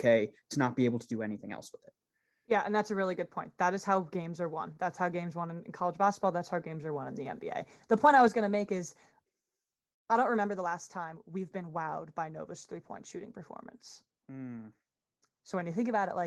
okay to not be able to do anything else with it yeah, and that's a really good point. That is how games are won. That's how games won in college basketball. That's how games are won in the NBA. The point I was going to make is I don't remember the last time we've been wowed by Nova's three point shooting performance. Mm. So when you think about it like